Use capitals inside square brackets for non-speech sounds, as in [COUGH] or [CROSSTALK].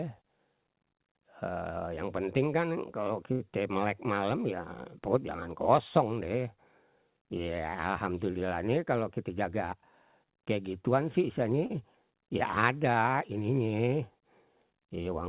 [HESITATION] yang penting kan kalau kite melek malem ye perut jangan kosong deh. Ye alhamdulillahnye kalau kite jaga kayak gituan sih, istilahnye ya ada ininye ye uang